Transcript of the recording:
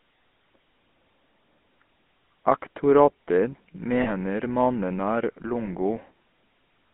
Aktoratet mener mannen er Longo.